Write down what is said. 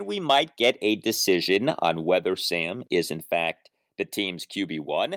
we might get a decision on whether Sam is, in fact, the team's QB1.